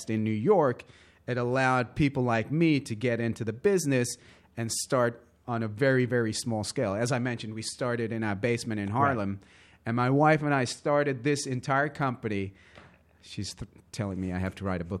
in New York, it allowed people like me to get into the business and start on a very, very small scale. As I mentioned, we started in our basement in Harlem, and my wife and I started this entire company She's th- telling me I have to write a book